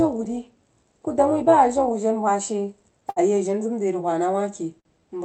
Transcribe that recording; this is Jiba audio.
wuh ri kuh dang wuin bah a jau wun jen whah she a yi jen rig whah nah wah keh nbəg